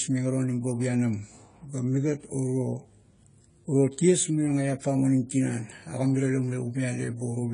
tiesmeng ara onim bo pianam, ga migat o uro, uro ties maiong eap pam onim tinan, aga mirie la ume umiale bo uro